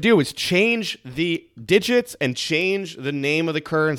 do is change the digits and change the name of the currency